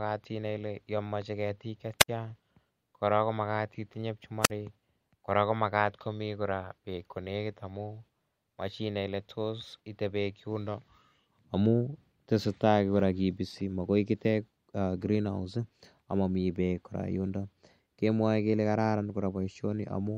makat inai ile mache ketik che tia en yun. Kora ko makat itinye pchumarik. Kora ko makat komi peek kora konekit amu mashinae ile tos ite peek yundok amu tese tai kora kipisi, makoi kitech greenhouse ama mi peek yundok. Kemwae kele kararan kora poishoni amu